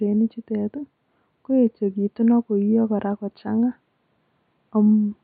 njirenii chutok ako inyoruuu rapisheerk. chechang.